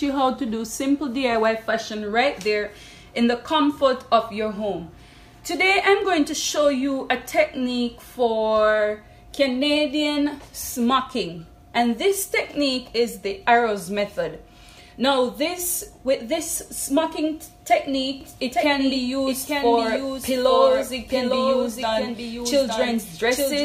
you how to do simple DIY fashion right there in the comfort of your home. Today, I'm going to show you a technique for Canadian smocking. And this technique is the arrows method. Now this, with this smocking technique, it can be used for pillows, it can be used on children's dresses,